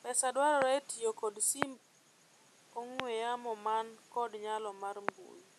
pesa dware e tiyo kod simb ong'we yamo man kod nyalo mar mbui